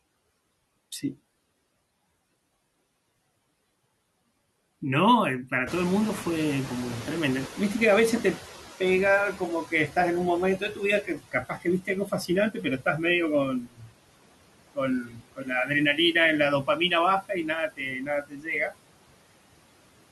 Sí. No, eh, para todo el mundo fue como tremendo. Viste que a veces te pega como que estás en un momento de tu vida que capaz que viste algo fascinante, pero estás medio con, con, con la adrenalina, la dopamina baja y nada te, nada te llega.